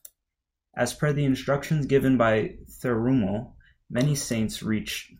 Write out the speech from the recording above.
As per the instructions given by Thirumal, many saints reached